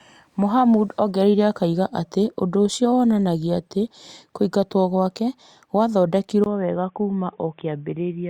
Mohamud ongereire akiuga atĩ ũndũ ũcio wonanagia atĩ kũingatwo gwake gwathondeketwo wega kuuma o kĩambĩrĩria